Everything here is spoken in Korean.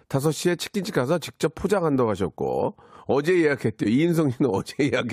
5시에 치킨집 가서 직접 포장한다고 하셨고 어제 예약했대요 이인성 씨는 어제